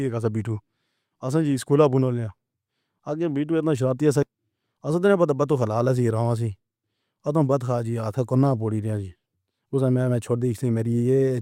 کہ بِٹّو۔ اصل میں سکول بُلایا۔ اگے بیٹھو یا شُرُوعاتی تھا۔ بٹّو کا لال سی راو سی۔ اَथوا بَتّک جی ہاتھ کولّاہا پوڈی رہی ہو۔ اُس میں میں چھوٹی سی میری یہ